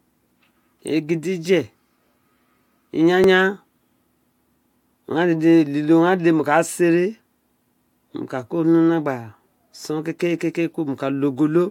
egidye i yanyam urun ghan did elilo elrlo ghan dede mo ka sere nro kako nì una gba ló ogolo